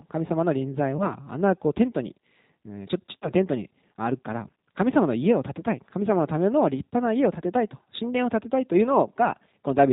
神様の臨在はあんなこうテントに、ちょっとちっちテントにあるから神様の家を建てたい神様のための立派な家を建てたいと神殿を建てたいというのがこのダビ